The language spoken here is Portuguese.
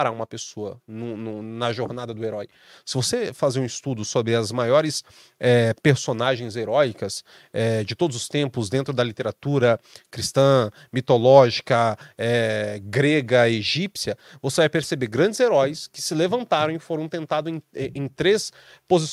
uma pessoa no, no, na jornada do herói. Se você fazer um estudo sobre as maiores é, personagens heróicas é, de todos os tempos dentro da literatura cristã, mitológica, é, grega, egípcia, você vai perceber grandes heróis que se levantaram e foram tentados em, é, em três